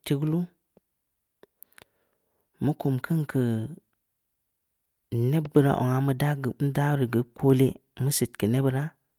tigeulu, mu kum keu nebbura zong ah mu da buri keun kole, mu sit keu neburaa,